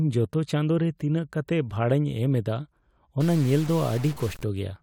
ᱤᱧ ᱡᱚᱛᱚ ᱪᱟᱸᱫᱳ ᱨᱮ ᱛᱤᱱᱟᱹᱜ ᱠᱟᱛᱮ ᱵᱷᱟᱲᱟᱧ ᱮᱢ ᱮᱫᱟ ᱚᱱᱟ ᱧᱮᱞ ᱫᱚ ᱟᱹᱰᱤ ᱠᱚᱥᱴᱚ ᱜᱮᱭᱟ ᱾